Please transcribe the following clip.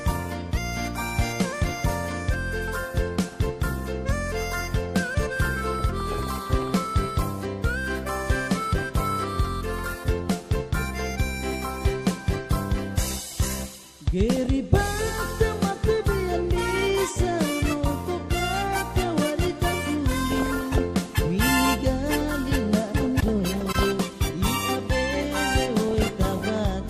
Get